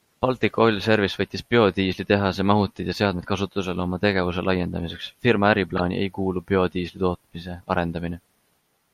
Baltic Oil Service võttis biodiislitehase mahutid ja seadmed kasutusele oma tegevuse laiendamiseks, firma äriplaani ei kuulu biodiisli tootmise arendamine.